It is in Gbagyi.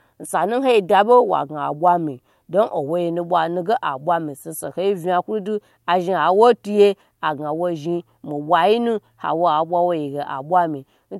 sanu na dabo waga abwa mi don oyenu bwa nuge abwami soso hoyi vna ku dubu azhn awo tiye age wo zhn mi bwa yinu howo abwo yige abwami